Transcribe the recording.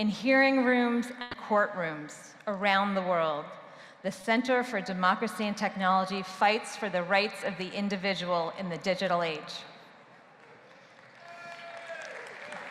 in hearing rooms and courtrooms around the world. The Center for Democracy and Technology fights for the rights of the individual in the digital age.